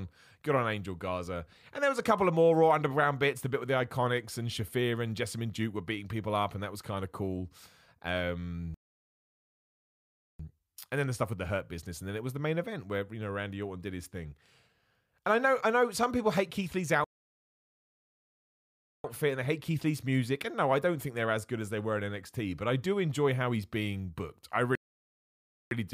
good on Angel Garza. And there was a couple of more Raw Underground bits, the bit with the Iconics and Shafir and Jessamyn Duke were beating people up, and that was kind of cool. Um, and then the stuff with the Hurt business, and then it was the main event where you know Randy Orton did his thing. And I know, I know, some people hate Keith Lee's outfit and they hate Keith Lee's music. And no, I don't think they're as good as they were in NXT, but I do enjoy how he's being booked. I really